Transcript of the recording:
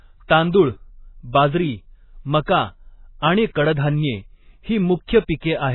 तांदूळ, बाजरी, मका आणि कडधान्ये ही मुख्य पिके